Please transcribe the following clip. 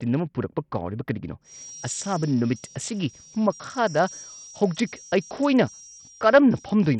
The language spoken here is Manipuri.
ꯑꯃ ꯄꯨꯔꯛꯄ ꯀꯥꯎꯔꯤꯕ ꯀꯔꯤꯒꯤꯅꯣ? ꯑꯁꯥꯕ ꯅꯨꯃꯤꯠ ꯑꯁꯤꯒꯤ ꯃꯈꯥꯗ ꯍꯧꯖꯤꯛ ꯑꯩꯈꯣꯏꯅ ꯀꯔꯝꯅ ꯐꯝꯗꯣꯏꯅꯣ?